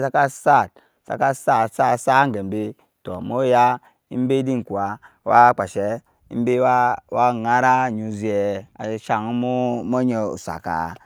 sat saka sat gɛmbɛ tɔɔ mu ya ɛmbɛ din kwa wa kpashɛ wa jara ugi zɛ ajɛ shang mu jɛt osaka